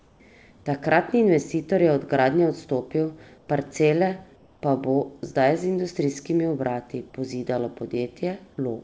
Takratni investitor je od gradnje odstopil, parcele pa bo zdaj z industrijskimi obrati pozidalo podjetje Logo.